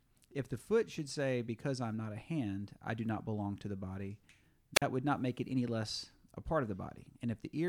If the foot should say, "Because I'm not a hand, I do not belong to the body," that would not make it any less a part of the body. And if the ear